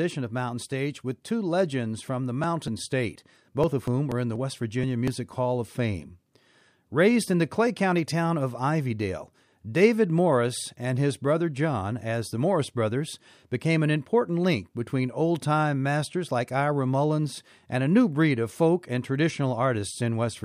edition of Mountain Stage with two legends from the Mountain State, both of whom are in the West Virginia Music Hall of Fame. Raised in the Clay County town of Ivydale, David Morris and his brother John, as the Morris brothers, became an important link between old time masters like Ira Mullins and a new breed of folk and traditional artists in West